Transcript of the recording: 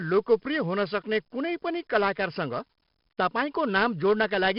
लोकप्रिय हुन सक्ने कुनै पनि कलाकारसँग तपाईँको नाम जोड्नका लागि